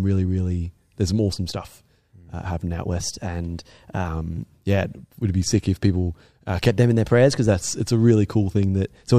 really really there's some awesome stuff happening out west, and um, yeah, it would be sick if people uh, kept them in their prayers because that's it's a really cool thing that so